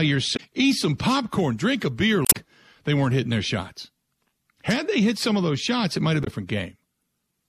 yourself, eat some popcorn, drink a beer, They weren't hitting their shots. Had they hit some of those shots, it might have different game,